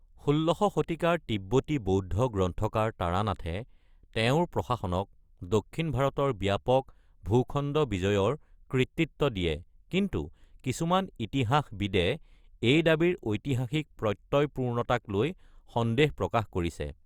১৬শ শতিকাৰ তিব্বতী বৌদ্ধ গ্ৰন্থকাৰ তাৰানাথে তেওঁৰ প্ৰশাসনক দক্ষিণ ভাৰতৰ ব্যাপক ভূখণ্ড বিজয়ৰ কৃতিত্ব দিয়ে, কিন্তু কিছুমান ইতিহাসবিদে এই দাবীৰ ঐতিহাসিক প্ৰত্য়য়পূৰ্ণতাক লৈ সন্দেহ প্ৰকাশ কৰিছে।